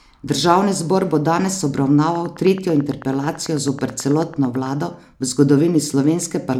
Državni zbor bo danes obravnaval tretjo interpelacijo zoper celotno vlado v zgodovini slovenske